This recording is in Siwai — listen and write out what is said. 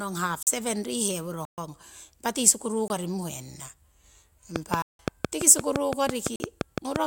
ong half seven nheworokong impatii sukurukori muhe'nang. Impah tiki sukurukonki muro